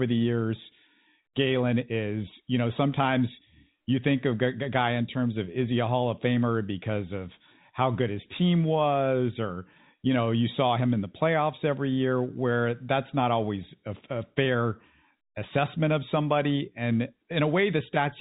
the years, Galen, is, you know, sometimes you think of a guy in terms of is he a Hall of Famer because of how good his team was or – you know, you saw him in the playoffs every year, where that's not always a, a fair assessment of somebody. And in a way, the stats